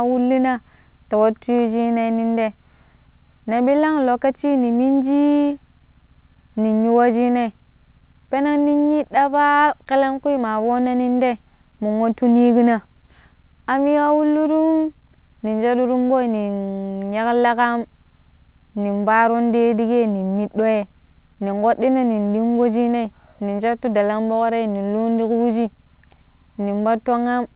wullina ta wuttu yu wu cinai non te, ne ɓilang lokaci ni minji nin yu wucinai peneng nin yi ɗaɓal kaelenkwi ma foonna nin dai mun wattu niƙina ami a wullurum nin shaɗu rumɓoi nin yeƙilla ta am nin paron ta ɗiƙei nin miɗɗo ye nin kwaɗɗina nin ɗinko cinai nin shattu ɗeleng ɓokrai nin lun tuƙu wuji ni kwato amm